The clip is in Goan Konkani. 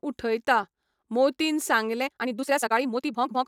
उठयता, मोतीन सांगले आनी दुसऱ्या सकाळी मोती भोंक भोंक